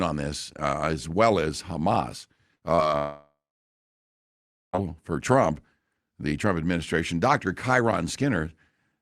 on this, uh, as well as Hamas. Um, official for Trump, the Trump administration, Dr. Kiron Skinner,